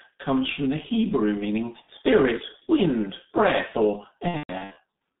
comes from the Hebrew meaning "spirit", "wind", "breath", or "air".